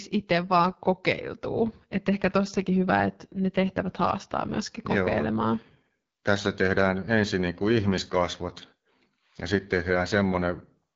itse vaan kokeiltua. Että ehkä tossakin hyvä, että ne tehtävät haastaa myöskin kokeilemaan. Joo. Tässä tehdään ensin niin kuin ihmiskasvot ja sitten tehdään semmoinen